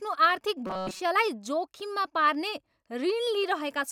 आर्थिक भविष्यलाई जोखिममा पार्ने ऋण लिइरहेका